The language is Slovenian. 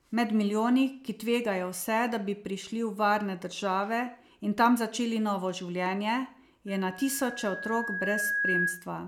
Med milijoni, ki tvegajo vse, da bi prišli v varne države in tam začeli novo življenje, je na tisoče otrok brez spremstva.